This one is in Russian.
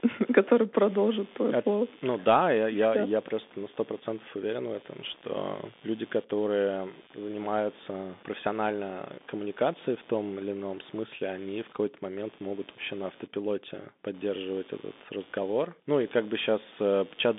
который продолжит твой От... флоу. Ну да, я, я, я просто на сто процентов уверен в этом, что люди, которые занимаются профессионально коммуникацией в том или ином смысле, они в какой-то момент могут вообще на автопилоте поддерживать этот разговор. Ну и как бы сейчас э, чат